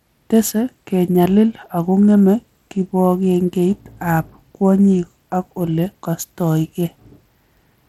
Tese kenyalil akong'eme kibogengeit ab kwonyik ak ole kastoygei